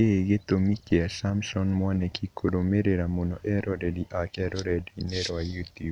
gĩtũmi kĩa Samson Mwanĩki kũrũmĩrĩra mũno eroreri ake rũrenda-inĩ rwa youtube